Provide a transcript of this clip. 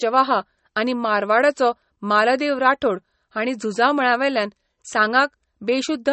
कचवाहा आनी मारवाडाचो मालदेव राठोड हांणी झुजा मळावेल्यान सांगाक बेशुध्द